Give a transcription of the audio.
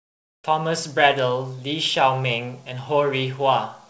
Thomas Braddell Lee Shao Meng and Ho Rih Hwa